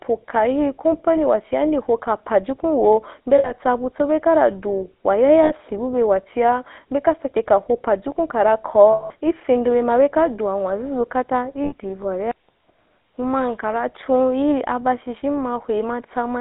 ka yirì company wachia ndi hoka pajukun weu beta tsabutso bekara du wayayaipyia bube wachi beka seke ka ho pajukun kara kau, ifendoba ma beka du wa nwazuzu kafa idi buaria, kuma nkara tsun yiri abazhenzhen mghawe matsa